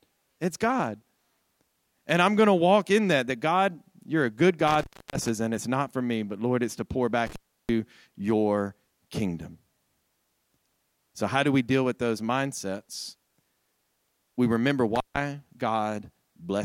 It's God. And I'm going to walk in that, that God, you're a good God and it's not for me, but Lord, it's to pour back into your kingdom. So, how do we deal with those mindsets? We remember why God blesses